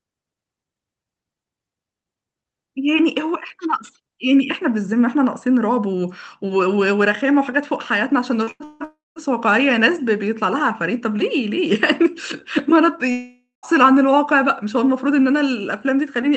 يعني هو احنا ناقص يعني احنا بالذمه احنا ناقصين رعب و... و... و... ورخامه وحاجات فوق حياتنا عشان نروح نتفرج قصص واقعيه يا ناس ب- بيطلع لها عفاريت طب ليه ليه يعني ما انا يعني افصل عن الواقع بقى مش هو المفروض ان انا الافلام دي تخليني